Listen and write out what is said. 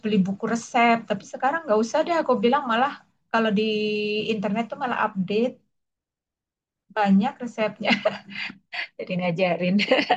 beli buku resep, tapi sekarang nggak usah deh. Aku bilang malah kalau di internet tuh malah update banyak resepnya. Jadi ngajarin.